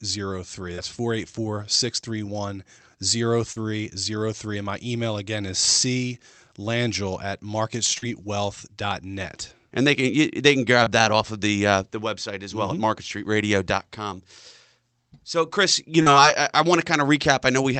That's 484 631 0303. And my email again is clangille at marketstreetwealth.net. And they can they can grab that off of the uh, the website as well mm-hmm. at marketstreetradio.com. So, Chris, you know, I, I want to kind of recap. I know we